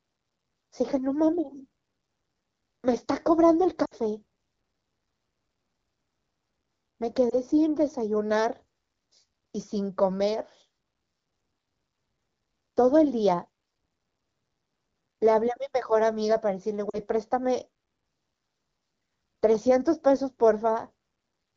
O sea, dije, no mames, me está cobrando el café. Me quedé sin desayunar y sin comer. todo el día le hablé a mi mejor amiga para decirle, güey, préstame 300 pesos, porfa.